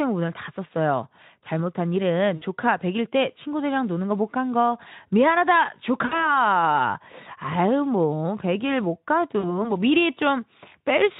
운을 다 썼어요. 잘못한 일은 조카 100일 때 친구들이랑 노는 거 못 간 거 미안하다 조카야. 아유 뭐 100일 못 가도 뭐 미리 좀 뺄 수